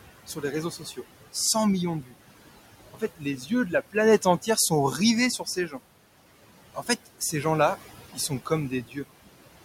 sur les réseaux sociaux. 100 millions de vues. En fait, les yeux de la planète entière sont rivés sur ces gens. En fait, ces gens-là, ils sont comme des dieux.